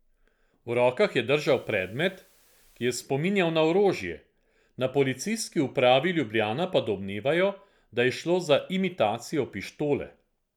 V rokah je držal predmet, ki je spominjal na orožje, na Policijski upravi Ljubljana pa domnevajo, da je šlo za imitacijo pištole.